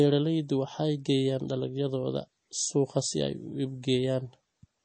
Beeraleydu waxay geeyaan dalagyadooda suuqa si ay u iibgeeyaan.